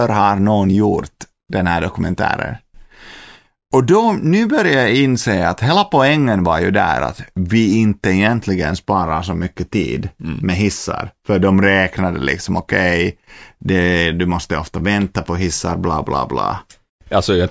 har någon gjort den här dokumentären? Och då, nu börjar jag inse att hela poängen var ju där att vi inte egentligen sparar så mycket tid mm. med hissar. För de räknade liksom, okej, okay, du måste ofta vänta på hissar, bla bla bla. Alltså jag